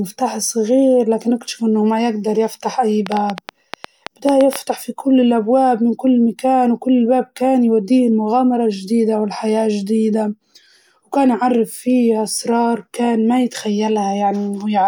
مفتاح صغير لكن اكتشف إنه ما يقدر يفتح أي باب، بدا يفتح في كل الأبواب من كل مكان وكل باب كان يوديه لمغامرة جديدة ولحياة جديدة، وكان يعرف فيه أسرار كان ما يتخيلها يعني إنه